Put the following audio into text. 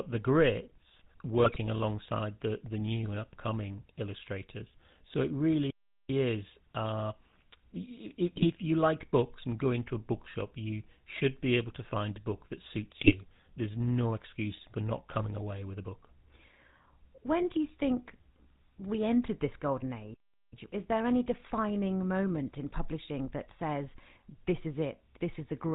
the greats working alongside the, the new and upcoming illustrators. So it really is. Uh, if you like books and go into a bookshop, you should be able to find a book that suits you. There's no excuse for not coming away with a book. When do you think we entered this golden age? Is there any defining moment in publishing that says, this is it, this is the great